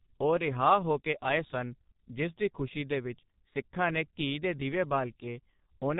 ਉਹ ਰਿਹਾਅ ਹੋ ਕੇ ਆਏ ਸਨ ਜਿਸ ਦੀ ਖੁਸ਼ੀ ਦੇ ਵਿੱਚ ਸਿੱਖਾਂ ਨੇ ਘੀ ਦੇ ਦੀਵੇ ਬਾਲ ਕੇ ਉਨ੍ਹਾਂ